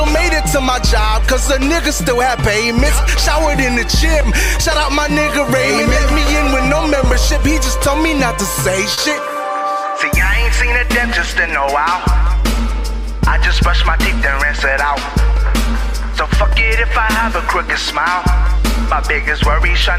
made it to my job, cause the nigga still had payments. Showered in the gym, shout out my nigga Raymond. Me in with no membership, he just told me not to say shit. See, I ain't seen a dentist in a while. I just brush my teeth and rinse it out. So fuck it if I have a crooked smile. My biggest worry trying